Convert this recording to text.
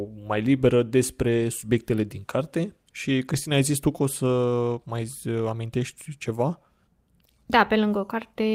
mai liberă despre subiectele din carte și Cristina, ai zis tu că o să mai amintești ceva? Da, pe lângă carte,